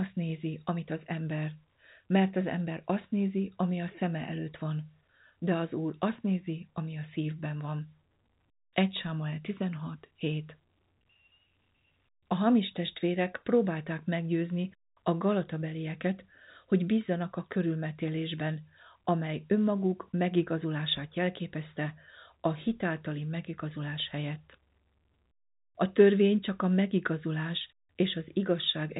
azt nézi, amit az ember, mert az ember azt nézi, ami a szeme előtt van, de az Úr azt nézi, ami a szívben van. 1 Sámuel 16. 7. A hamis testvérek próbálták meggyőzni a galatabelieket, hogy bízzanak a körülmetélésben, amely önmaguk megigazulását jelképezte a hitáltali megigazulás helyett. A törvény csak a megigazulás és az igazság